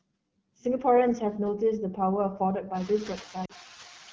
Singaporeans have noticed the power afforded by this website